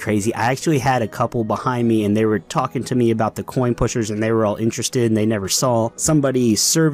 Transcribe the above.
crazy. I actually had a couple behind me and they were talking to me about the coin pushers and they were all interested and they never saw somebody service